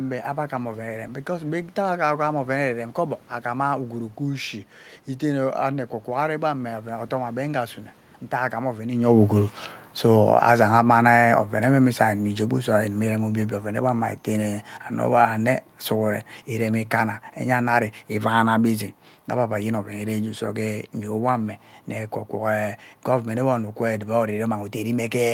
aba-gham oven evevem. Because ngbe-ntak agham oven eavevem kogbog aghama ugwuru-ke ushii, etene ano ekwo kwo ari odom egbe ngha sumea. Ntak agham oven weah enyew-o ugwuru, so azaha amma dai ovene-weh misu ari inimi jie gbaa uso animin vem obie obie oven ewame nneme etene ano-be sughuren vemi ikanna enya ano ari ivana-be zean de abe avayen oven we irijie uso-ke nyoho ari eahbe sea kwu-kwo eah gobernment sea oo kwoo edun oriri umang udari me-ke